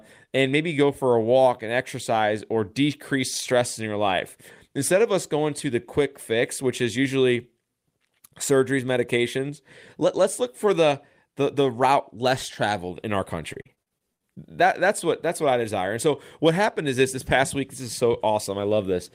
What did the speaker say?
and maybe go for a walk and exercise or decrease stress in your life. Instead of us going to the quick fix, which is usually surgeries, medications. Let, us look for the, the the route less traveled in our country. That that's what that's what I desire. And so what happened is this this past week. This is so awesome. I love this.